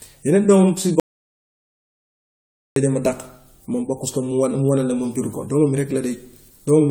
Yeneen doom si jéem a dàq moom bokku si comme mu wane mu wane ne moom juru ko doomam yi rek la di doomaam